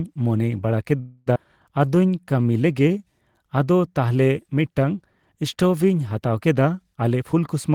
ᱢᱚᱱᱮ ᱵᱟᱲᱟ ᱠᱮᱫᱟ ᱟᱫᱚᱧ ᱠᱟᱹᱢᱤ ᱞᱮᱜᱮ ᱟᱫᱚ ᱛᱟᱦᱹᱞᱮ ᱢᱤᱫᱴᱟᱝ ᱤᱥᱴᱳᱵᱷ ᱤᱧ ᱦᱟᱛᱟᱣ ᱠᱮᱫᱟ ᱟᱞᱮ ᱯᱷᱩᱞ ᱠᱩᱥᱢᱟ